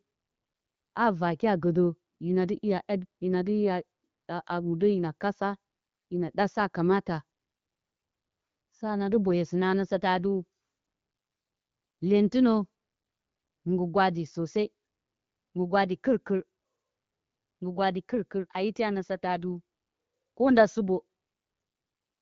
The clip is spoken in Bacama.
haa vaakye a gǝ dǝ, hina dɨ hina dɨ a wudǝ hina kasa, hina ɗa sa ka. Sa na dɨ boyo sɨnǝ a nǝ satǝ atɨ, lyentɨnǝ nggi gwa di nggi gwa di kɨr-kɨr, nggi gwa di kɨr-kɨr a ite a nǝ satǝ atɨ supo